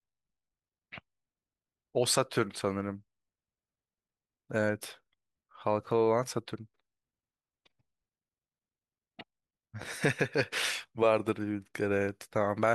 O Satürn sanırım. Evet. Halkalı olan Satürn. Vardır bildikleri evet. Tamam ben